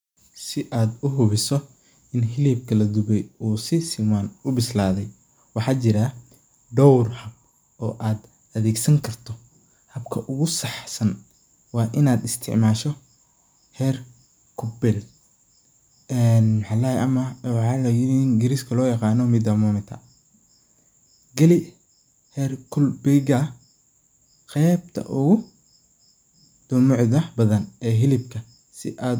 Si ad uhubiso ini hilibka la dube uu si siman u bislaade waxa jiraa dhoor oo ad adeegsan karto, habka ogu saxsan waa inad isticmaasho heer Gulbey ama waxa ingriska loo yaqaano thermometer. geli heer gulbeyga qebta ogu dulucda badan hilibka si ad